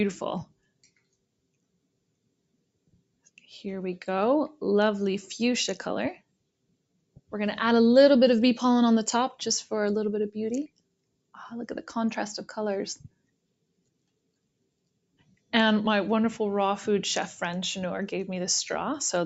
beautiful. Here we go. Lovely fuchsia color. We're going to add a little bit of bee pollen on the top just for a little bit of beauty. Oh, look at the contrast of colors. And my wonderful raw food chef friend Chenor gave me this straw, so